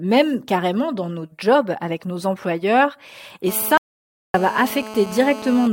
même carrément dans nos jobs avec nos employeurs. Et ça, va affecter directement